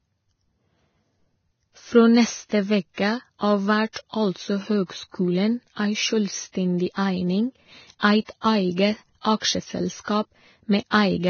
Frå neste veke av vert altså høgskulen ei sjølvstendig eining, eit eige aksjeselskap med eige